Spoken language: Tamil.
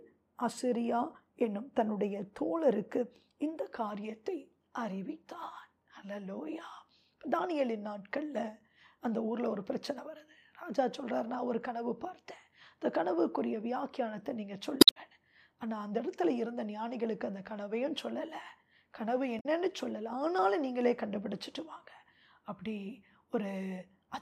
அசிரியா என்னும் தன்னுடைய தோழருக்கு இந்த காரியத்தை அறிவித்தான் அல்ல லோயா தானியலின் நாட்களில் அந்த ஊரில் ஒரு பிரச்சனை வருது ராஜா சொல்கிறார் நான் ஒரு கனவு பார்த்தேன் அந்த கனவுக்குரிய வியாக்கியானத்தை நீங்கள் சொல்லுங்கள் ஆனால் அந்த இடத்துல இருந்த ஞானிகளுக்கு அந்த கனவையும் சொல்லலை கனவு என்னன்னு சொல்லலை ஆனாலும் நீங்களே கண்டுபிடிச்சிட்டு வாங்க அப்படி ஒரு